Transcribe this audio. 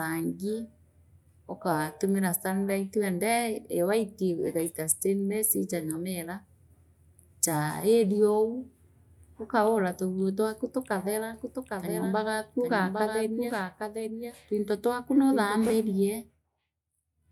marangi ukaatumira sunlight wendaa ee ewhite igaita stainness ijangomeria ijaa ariel uu ukaura tuguu twaku tukathera kanyomba gaku ugakatheria twinto twaku nuuthambirie